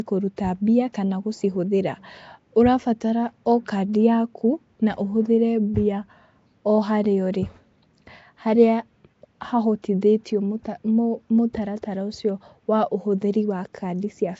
kũruta mbia kana gũcihũthĩra, ũrabatara o kandi yaku na ũhũthĩre mbia o harĩa ũri, harĩa hahotithĩtio mũtaratara ũcio wa uhũthĩri wa kandi cia